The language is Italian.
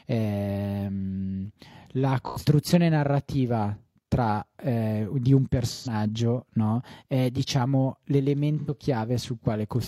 ehm, la costruzione narrativa tra, eh, di un personaggio no? è diciamo, l'elemento chiave sul quale